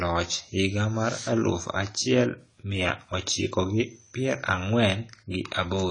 loch higa mar aluf achiel mia ochiko gi pier ang`wen gi aboro.